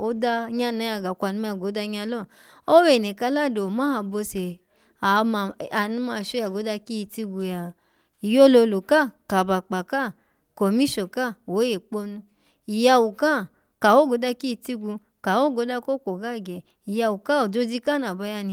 nya na ga kwanu man ya goda nya lo oweno kaladi omaha bose oyama anu man ashe oya goda kiyitigwu la? Iyo lolu kaha, kabakpa ka komisho ka woyekponu iyawu ka kawo goda kiyitigwu kawo goda ko kwogo agye iyawu ka ojoji ka na baya